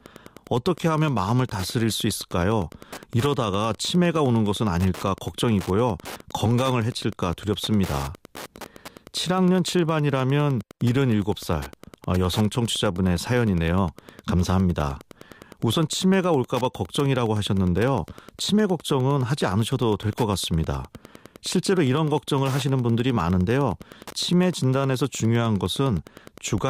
어떻게 하면 마음을 다스릴 수 있을까요? 이러다가 치매가 오는 것은 아닐까 걱정이고요. 건강을 해칠까 두렵습니다. 7학년 7반이라면 77살 어, 여성 청취자분의 사연이네요. 감사합니다. 우선 치매가 올까봐 걱정이라고 하셨는데요. 치매 걱정은 하지 않으셔도 될 것 같습니다. 실제로 이런 걱정을 하시는 분들이 많은데요. 치매 진단에서 중요한 것은